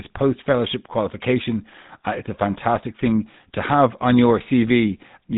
post fellowship qualification, uh, it's a fantastic thing to have on your CV. You